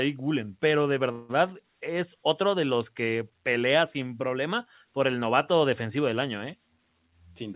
Tariq Gulen, pero de verdad es otro de los que pelea sin problema por el novato defensivo del año, ¿eh? Sin